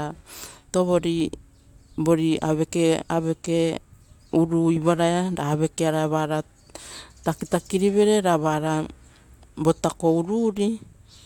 iovoro voari aveke kasia ra aveke araia va takitakirivere. Ra vara rakuri guru varaia.